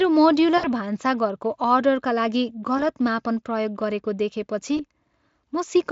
modular भान्साघरको अर्डरका लागि गलत मापन प्रयोग गरेको देखेपछि म